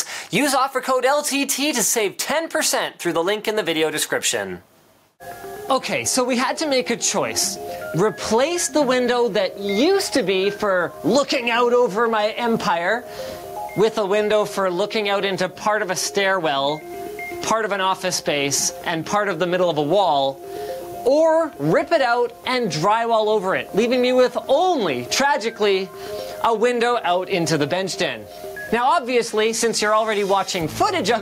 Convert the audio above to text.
Use offer code LTT to save 10% through the link in the video description. Okay, so we had to make a choice. Replace the window that used to be for looking out over my empire with a window for looking out into part of a stairwell, part of an office space, and part of the middle of a wall or rip it out and drywall over it, leaving me with only, tragically, a window out into the bench den. Now obviously, since you're already watching footage of